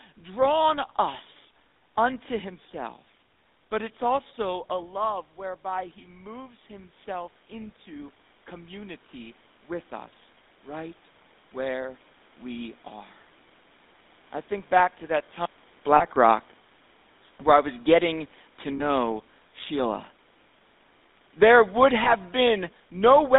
drawn us unto himself. But it's also a love whereby he moves himself into community with us, right where we are. I think back to that time at Black Rock where I was getting to know Sheila. There would have been no